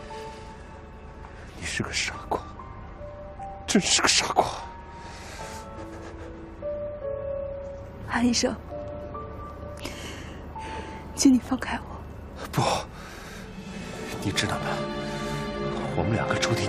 你是个傻瓜，真是个傻瓜。韩医生，请你放开我。